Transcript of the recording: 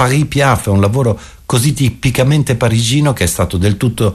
Paris Piaf, un lavoro così tipicamente parigino che è stato del tutto